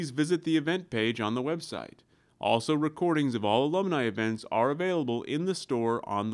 visit the event page on the website. Also, recordings of all alumni events are available in the store on the